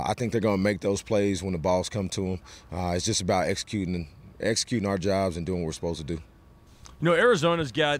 I think they're going to make those plays when the balls come to them. it's just about executing executing our jobs and doing what we're supposed to do. You know, Arizona's got